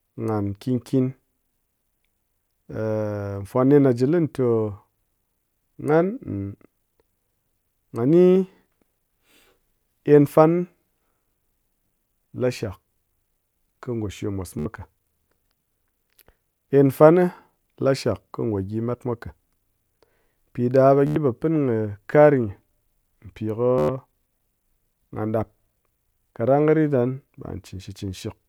ngan kyin kyin fwan nen ɗa ji li te ngan nh- nga ni gyen fan lashak kɨ ngo shwe mos mwa ka, ngyen fan lashak kɨ ngo gyi mat mwa ka piɗa ɓe po pin kar gyi pi ko-o nga ɗap kaɗang kɨ rit ngan ɓe ngha chin shikchin kɨ shik